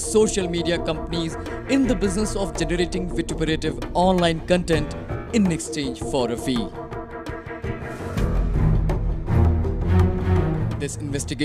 social media companies in the business of generating vituperative online content in exchange for a fee. This investigation